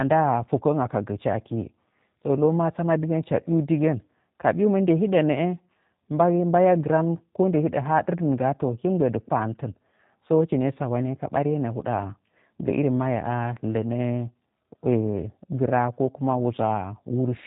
ndaa fukə ənga ka gəchi akii. Ələu maa tsama digən hɨcha ɓiu digən. Ka biumɨn nde hiɗə nəə mbaiya gɨran ko ne hiɗə haa ndɨrdɨn hgaa, to hii mɨ mobə'ə dɨ mɨ kpa'a nɨtɨn. Hɨchi nii sawanənyi ka bəriye nə'ə huɗa gə irri mahyaa lənə gɨra ko kuma wuza wurfi.